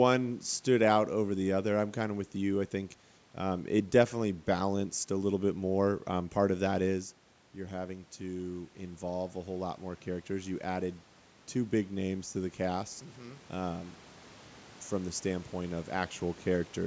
one stood out over the other i'm kind of with you i think um, it definitely balanced a little bit more um, part of that is you're having to involve a whole lot more characters you added two big names to the cast mm-hmm. um, from the standpoint of actual characters